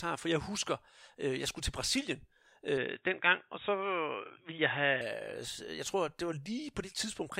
for jeg husker, øh, jeg skulle til Brasilien, øh, dengang, og så ville jeg have, øh, jeg tror, det var lige på det tidspunkt omkring